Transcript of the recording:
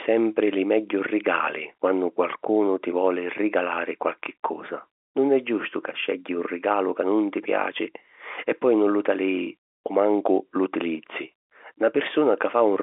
sempri li megghiu rigali quannu qualcunu ti voli rigalari qualchi cosa. Nun è giustu ca scegghi un rigalu ca nun ti piaci e poi nun lu talìi o mancu l'utilizzi. Na pirsuna ca fa un